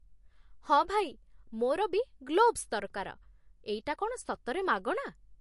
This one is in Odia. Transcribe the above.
ହଁ ଭାଇ, ମୋର ବି ଗ୍ଲୋଭସ୍ ଦରକାର । ଏଇଟା କ'ଣ ସତରେ ମାଗଣା?